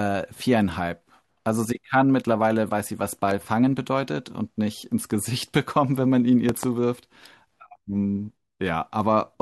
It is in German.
viereinhalb. Also sie kann mittlerweile, weiß sie, was Ball fangen bedeutet und nicht ins Gesicht bekommen, wenn man ihn ihr zuwirft. Hm, Ja, aber